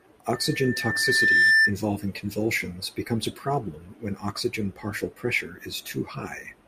Oxygen toxicity, involving convulsions, becomes a problem when oxygen partial pressure is too high.